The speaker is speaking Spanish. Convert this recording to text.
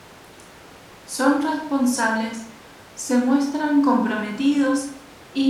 Son responsables, se muestran comprometidos